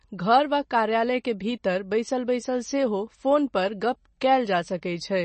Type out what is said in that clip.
घर वा कार्यालय के भीतर बैसल बैसल सेहो फ़ोन पर गप कयल जा सकैत छै।